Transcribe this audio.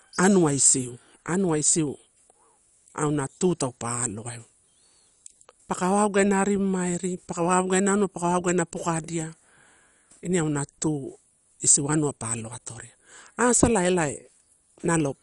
anua isiu, anua isiu auna tu taupe aloa au. Paka wawaganai ari mamari, paka waga anua paka wagana poka dia ine auna tu isiu anua pa alo atoria. Asalailai nalo